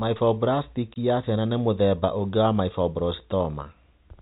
Myofibroblastic ya ciana nĩ mũthemba ũngĩ wa Myopericytoma.